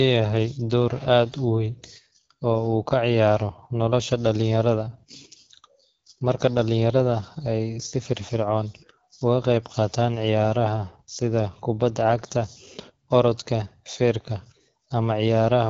leyahay door aad uweyn, marka dalinyarada ka qeyb qaatan ciyaaraha,